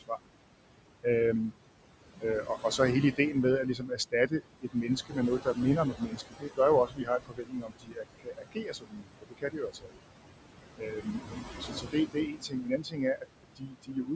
svar. Øh, Øh, og, og så hele ideen med at ligesom erstatte et menneske med noget, der minder om et menneske, det gør jo også, at vi har en forventning om, at de er, kan agere som et menneske. Det kan de jo altså ikke. Øhm, så så det, det er en ting. En anden ting er, at de, de er